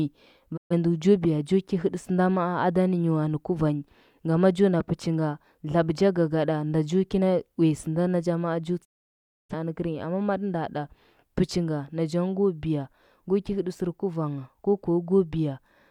vanyandu jo gi hɚtɚ sɚnda man ada ngama jo na pɚchinga dlabɚ ja gagaɗa nda jo kina uya sɚnda ma naja maa jo anɚ kɚrnyi amma maɗɚ nda ɗa pɚchunga najango biya ko ki hɚɗɚ sɚr guvangha, ko kuwa go biya